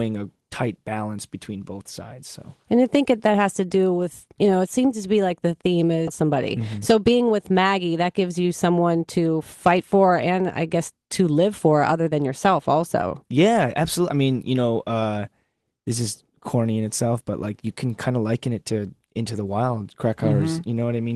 a tight balance between both sides. So, and I think that that has to do with you know it seems to be like the theme is somebody. Mm-hmm. So being with Maggie that gives you someone to fight for and I guess to live for other than yourself also. Yeah, absolutely. I mean, you know, uh, this is corny in itself, but like you can kind of liken it to Into the Wild, Krakauer's. Mm-hmm. You know what I mean?